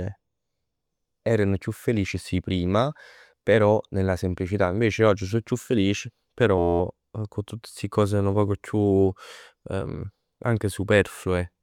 Erano chiù felici? Sì prima. Però nella semplicità. Invece oggi so chiù felici, però cu tutt sti cose anche un pò più superflue,